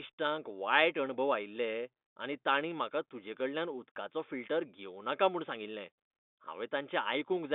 इश्टांक वायट अणभव आयिल्ले आनी तांणी म्हाका तुजेकडल्यान उदकाचो फिल्टर घेवूं नाका म्हूण सांगिल्लें. हांवें तांचें आयकूंक जाय